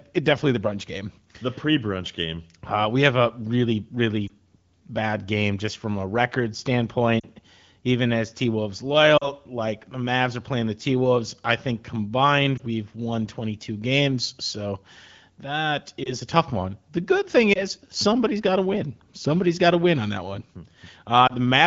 it, definitely the brunch game. The pre-brunch game. Uh, we have a really really bad game just from a record standpoint. Even as T Wolves loyal, like the Mavs are playing the T Wolves, I think combined we've won 22 games. So that is a tough one. The good thing is somebody's got to win. Somebody's got to win on that one. Uh, the Mavs